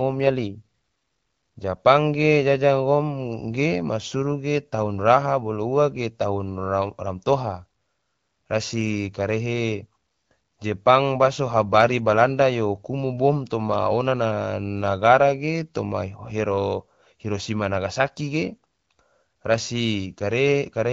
ngom yali, japang ge jajah ngom ge masuru ge tahun raha bolo ua ge tahun romtoha, rasi karehe japang baso habari balanda yo kumo bom toma ona na nagara ge, toma hirosima, nagasaki ge, rasi karehe